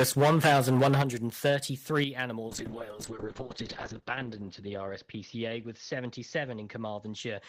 1,133 animals in Wales were reported as abandoned to the RSPCA, with 77 in Carmarthenshire,